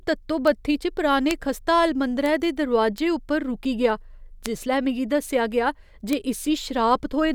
तत्तो बत्थी च पराने खस्ताहाल मंदरै दे दरोआजे उप्पर रुकी गेआ जिसलै मिगी दस्सेआ गेआ जे इस्सी शराप थ्होए